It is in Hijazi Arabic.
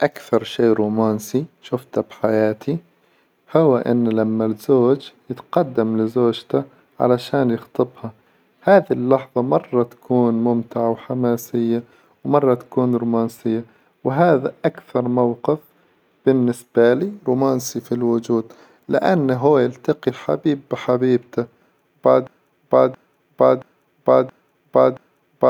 أكثر شي رومانسي شفته بحياتي هو إن لما الزوج يتقدم لزوجته علشان يخطبها هذي اللحظة مرة تكون ممتعة وحماسية ومرة تكون رومانسية، وهذا أكثر موقف بالنسبة لي رومانسي في الوجود، لأنه هو يلتقي الحبيب بحبيبته وبعدين